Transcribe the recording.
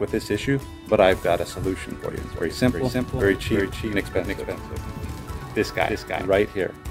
with this issue, but I've got a solution for you. It's very simple, very cheap, and expensive. This guy right here.